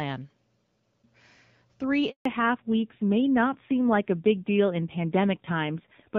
plan three a half weeks may not seem like a big deal in pandemic times, but